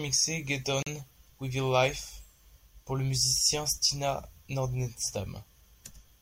remixé Get On With Your Life pour le musicien Stina Nordenstam.